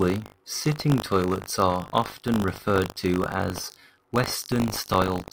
sitting toilets are often referred to as "western-style